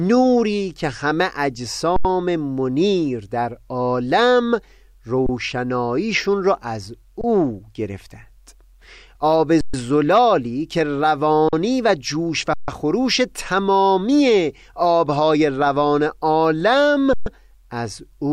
نوری که همه اجسام منیر در عالم روشناییشون رو از او گرفتند آب زلالی که روانی و جوش و خروش تمامی آبهای روان عالم از